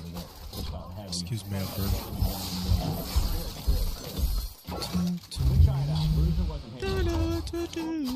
Excuse me, Albert.